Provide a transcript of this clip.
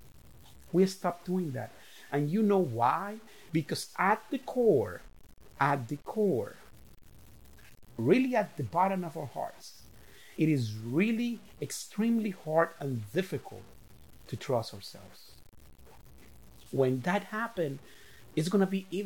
we stop doing that. And you know why? Because at the core, at the core, really at the bottom of our hearts, it is really extremely hard and difficult to trust ourselves. When that happens, it's going to be